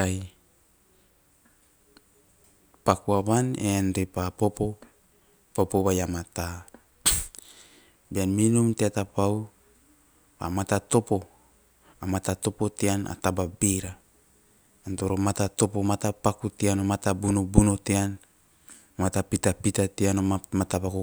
kahi paku a vean re pa popo a popo vai a mata. Bean mei nom tea tapau a matatopo - a matatopo tean a taba bera, ean toro matatopo o matapaku tean o mata bunobuno tean, o pitapita tean, o mata